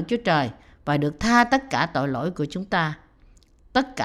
Chúa Trời và được tha tất cả tội lỗi của chúng ta. Tất cả